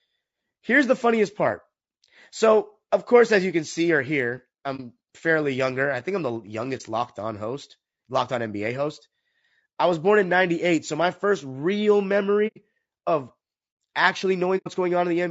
Here's the funniest part. So, of course, as you can see or hear, I'm fairly younger. I think I'm the youngest locked on host, locked on NBA host. I was born in 98. So, my first real memory of actually knowing what's going on in